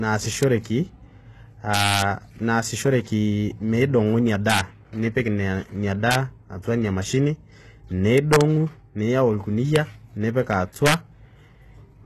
naasishorekii meidongoo inia daah niping inia daa atua inia mashinii neidong niyau lkuniyaa nipik atua